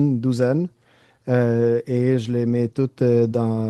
douzaine, euh, et je les mets toutes euh, dans,